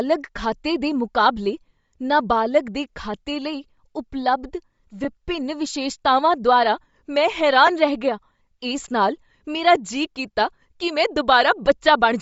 ਬਾਲਗ ਖਾਤੇ ਦੇ ਮੁਕਾਬਲੇ ਨਾਬਾਲਗ ਦੇ ਖਾਤੇ ਲਈ ਉਪਲਬਧ ਵਿਭਿੰਨ ਵਿਸ਼ੇਸ਼ਤਾਵਾਂ ਦੁਆਰਾ ਮੈਂ ਹੈਰਾਨ ਰਹਿ ਗਿਆ। ਇਸ ਨਾਲ ਮੇਰਾ ਜੀ ਕੀਤਾ ਕੀ ਮੈਂ ਦੋਬਾਰਾ ਬੱਚਾ ਬਣ